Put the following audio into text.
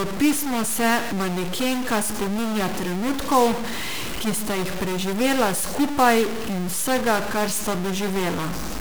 pismu se manekenka spominja trenutkov, ki sta jih preživela skupaj, in vsega, kar sta doživela.